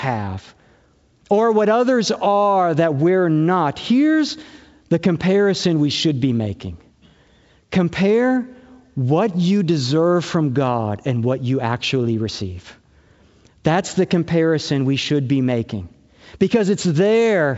have, or what others are that we're not. Here's the comparison we should be making compare what you deserve from God and what you actually receive. That's the comparison we should be making because it's there